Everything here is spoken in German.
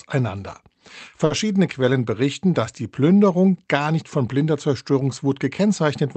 auseinander. Verschiedene Quellen berichten, dass die Plünderung gar nicht von blinder Zerstörungswut gekennzeichnet